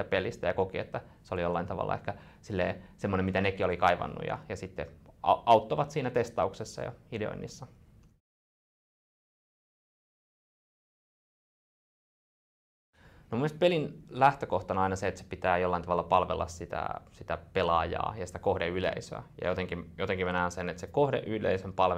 pelistä ja koki, että se oli jollain tavalla ehkä semmoinen, mitä nekin oli kaivannut ja, ja sitten auttavat siinä testauksessa ja ideoinnissa. No mun pelin lähtökohtana on aina se, että se pitää jollain tavalla palvella sitä, sitä pelaajaa ja sitä kohdeyleisöä. Ja jotenkin, jotenkin mä näen sen, että se kohdeyleisön